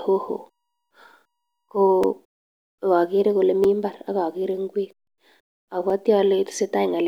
hoho akakere kole mi mbar akakere ngwek apwati ale tesetai ngalek